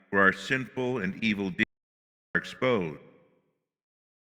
where our sinful and evil exposed.